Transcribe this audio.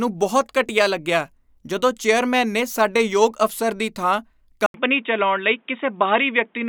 ਬਹੁਤ ਘਟੀਆ ਲੱਗਿਆ ਜਦੋਂ ਚੇਅਰਮੈਨ ਨੇ ਸਾਡੇ ਯੋਗ ਅਫ਼ਸਰ ਦੀ ਥਾਂ ਕੰਪਨੀ ਚਲਾਉਣ ਲਈ ਕਿਸੇ ਬਾਹਰੀ ਵਿਅਕਤੀ